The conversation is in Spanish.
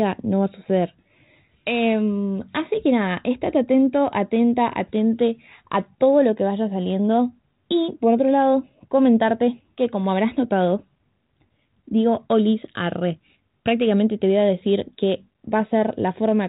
no va a suceder. Em, así que nada, estate atento, atenta, atente a todo lo que vaya saliendo. Y por otro lado, comentarte que como habrás notado, digo olis arre. Prácticamente te voy a decir que va a ser la forma